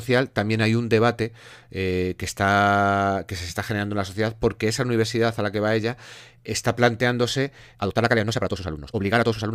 social, también hay un debate eh, que, está, que se está generando en la sociedad porque esa universidad a la que va ella está planteándose adoptar la calidad sea para todos sus alumnos, obligar a todos sus alumnos